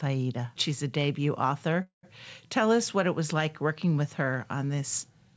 Aida. She's a debut author. Tell us what it was like working with her on this